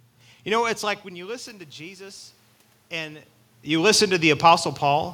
You know, it's like when you listen to Jesus and you listen to the Apostle Paul,